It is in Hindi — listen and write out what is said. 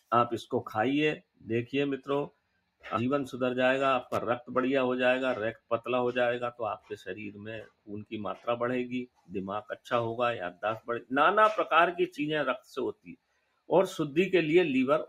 आप इसको खाइए देखिए मित्रों जीवन सुधर जाएगा आपका रक्त बढ़िया हो जाएगा रक्त पतला हो जाएगा तो आपके शरीर में खून की मात्रा बढ़ेगी दिमाग अच्छा होगा याददाश्त बढ़ेगी नाना प्रकार की चीज़ें रक्त से होती है और शुद्धि के लिए लीवर